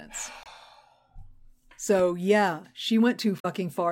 So, yeah, she went too fucking far.